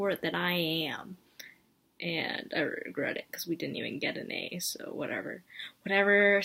that I am. And I regret it because we didn't even get an A, so whatever. Whatever,